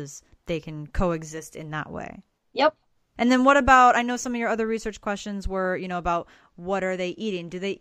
they can coexist in that way. Yep. And then what about? I know some of your other research questions were, you know, about what are they eating? Do they